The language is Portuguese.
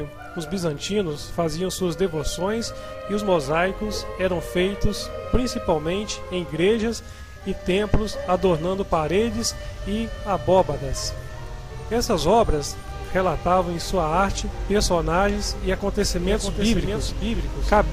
os bizantinos faziam suas devoções e os mosaicos eram feitos principalmente em igrejas e templos, adornando paredes e abóbadas. Essas obras relatavam em sua arte personagens e acontecimentos bíblicos. Cabia